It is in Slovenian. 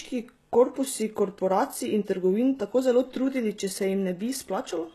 korpusi korporacij in trgovin tako zelo trudili, če se jim ne bi splačalo?